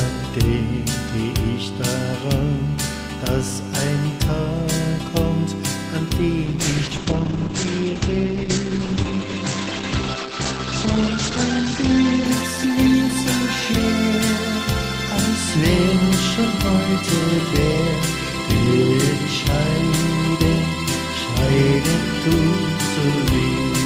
dann denke ich daran, dass ein Tag kommt, an dem ich von dir geh. Und dann wird's mir so schwer, als wenn schon heute wär, denn scheiden, scheiden du.